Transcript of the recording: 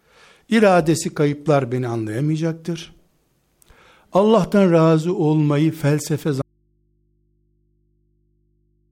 İradesi kayıplar beni anlayamayacaktır. Allah'tan razı olmayı felsefe